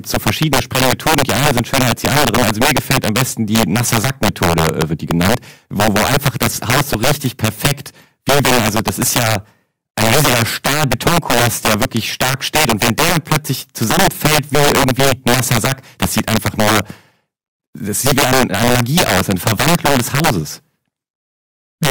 es so verschiedene Sprengmethoden. Die einen sind schöner als die anderen. Also mir gefällt am besten die nasser Sack-Methode, äh, wird die genannt, wo, wo einfach das Haus so richtig perfekt, wie wenn, also das ist ja ein riesiger Stahlbetonkoloss, der wirklich stark steht. Und wenn der dann plötzlich zusammenfällt wie irgendwie nasser Sack, das sieht einfach nur, das sieht wie ein, eine Magie aus, eine Verwandlung des Hauses.